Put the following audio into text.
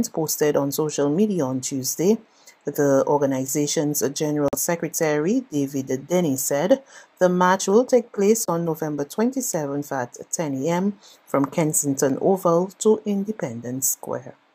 posted on social media on Tuesday, the organization's General Secretary, David Denny, said the march will take place on November 27th at 10 a.m. from Kensington Oval to Independence Square.